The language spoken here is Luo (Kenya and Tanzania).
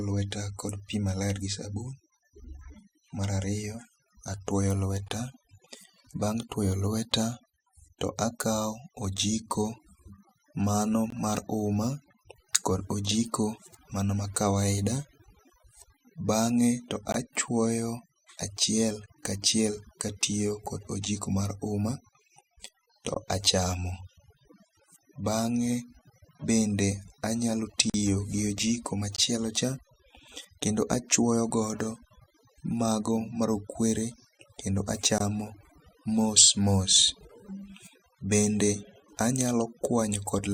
lweta kod pi maler gi sabun. Mar ariyo, atwoyo lweta. Bang' twoyo lweta to akaw ojiko mano mar uma kod ojiko mana ma kawaida. Bang'e to achwoyo achiel ka achiel ka atiyo kod ojiko mar uma to achamo. Bang' bende anyalo tiyo gi ojiko machielo cha kendo achwoyogodo mago marokwere kendo achamo mos mos. Bende anyalo kwanyo kod